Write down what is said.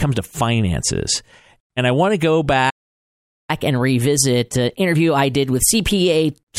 comes to finances. And I want to go back and revisit an uh, interview I did with CPA